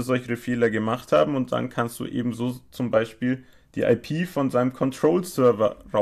solche Fehler gemacht haben und dann kannst du eben so zum Beispiel die IP von seinem Control-Server